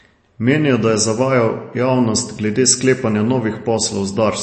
Menijo, da je zavajal javnost glede sklepanja novih poslov z Darsom.